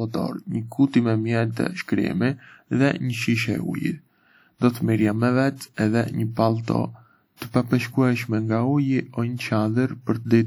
kalkulator, një kuti me mjete shkrimi, dhe një shishe uji. Do të merrja me vete edhe një pallto të papërshkueshme nga uji o një çadër për